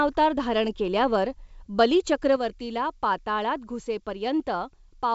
धारण केल्यावर बलीचक्रवर्तीला पाताळात घुसेपर्यंत